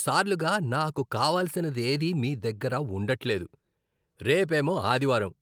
సార్లుగా నాకు కావలసినదేదీ మీ దగ్గర ఉండట్లేదు, రేపేమో ఆదివారం